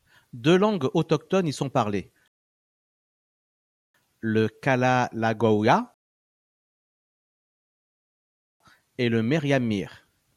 Deux langues autochtones y sont parlées, le kala lagaw ya et le meriam mir.